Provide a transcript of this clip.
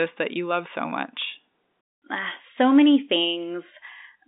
that you love so much? Uh, so many things